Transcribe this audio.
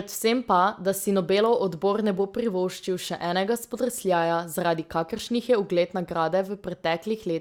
Predvsem pa, da si Nobelov odbor ne bo privoščil še enega spodrsljaja, zaradi kakršnih je ugled nagrade v preteklih